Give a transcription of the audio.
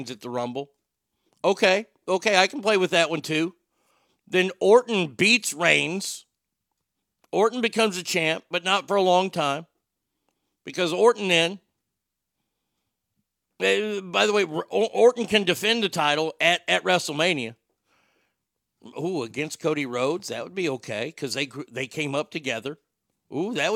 at the Rumble. Okay, okay, I can play with that one too. Then Orton beats Reigns. Orton becomes a champ, but not for a long time because Orton then eh, by the way, Orton can defend the title at, at WrestleMania. Ooh, against Cody Rhodes, that would be okay because they they came up together. Ooh, that